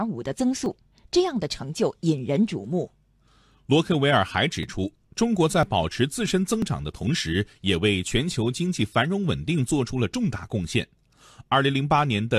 五的增速，这样的成就引人瞩目。罗克维尔还指出，中国在保持自身增长的同时，也为全球经济繁荣稳定做出了重大贡献。二零零八年的